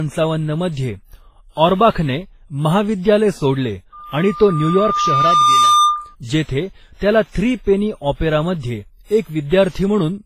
पंचावन्न मध्ये, ऑर्बाखने महाविद्यालय सोडले आणि तो न्यूयॉर्क शहरात गेला, जेथे त्याला थ्री पेनी ऑपेरामध्ये एक विद्यार्थी म्हणून